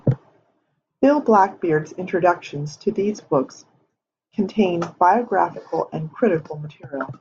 Bill Blackbeard's introductions to these books contain biographical and critical material.